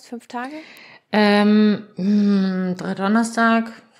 Fünf Tage? Ähm, mh, hm, Donnerstag,